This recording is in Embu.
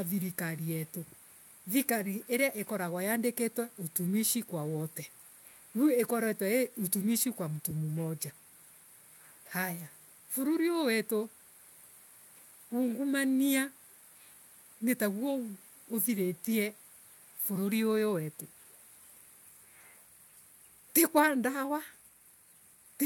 thirikari yetu. Thirikari iria ikoragwa yandikitwe utuishi kwa wote. Kiu ikoretwe. Ii utumishi kwa mtu mmoja. Ayaa. vururi uyu wetu. Uungumania nitaguo uthiretie vururi uyu wetu. Ii kwa dawa ti